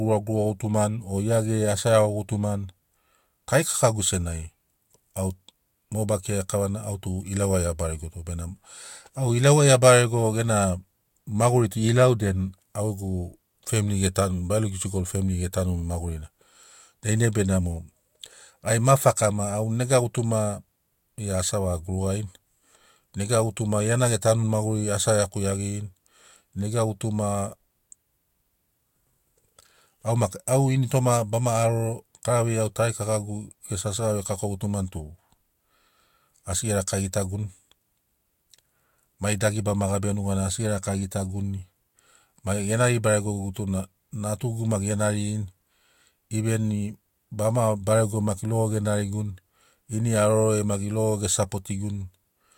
guruga guruga gutumani gia geri ai as a iago gutuman tarikakagu senagi au mo ba kiragia kavana au tu ilau ai a baregoto bene. Mo ilau ai a baregoto gena maguri tu ilau den au gegu femili ge tanuni bailogiko femili ge tanuni magurina dainai benamo gai ma fakama au nega gutuma gia asi a vaga gurugarini nega gutuma gia na ge tanuni maguriri asi a iaku iagirini nega gutuma au maki au ini toma bama aroro kara vei au tarikakagu gesi asi gave kako gutumani tu asi ge rakagitaguni mai dagi bama gabia nuganai asi ge rakagitaguni mai ge nari baregoguto na tu natugu maki ge naririni iven bama barego maki logo ge nariguni ini aroroai maki logo ge sapotiguni